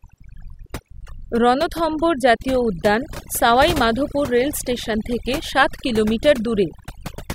রণথম্ভোর জাতীয় উদ্যান Sawai Madhopur rail station থেকে সাত কিলোমিটার দূরে।